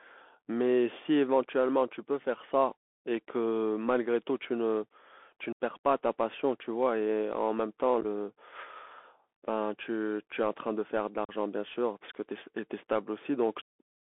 Mais si éventuellement tu peux faire ça et que malgré tout tu ne, tu ne perds pas ta passion, tu vois, et en même temps le, ben, tu, tu es en train de faire de l'argent, bien sûr, parce que tu es, stable aussi. Donc,